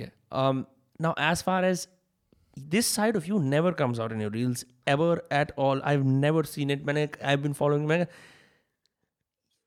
है now as far as side of you never comes out in your reels ever at all I have never seen it मैंने I've been following मैंने